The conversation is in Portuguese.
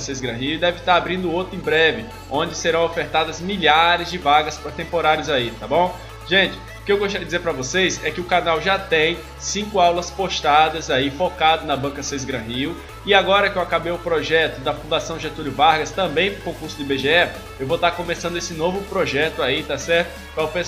Seis Gran Rio deve estar tá abrindo outro em breve, onde serão ofertadas milhares de vagas para temporários aí, tá bom? Gente, o que eu gostaria de dizer para vocês é que o canal já tem cinco aulas postadas aí focado na banca Seis Gran Rio e agora que eu acabei o projeto da Fundação Getúlio Vargas também para o concurso do IBGE, eu vou estar tá começando esse novo projeto aí, tá certo? Para o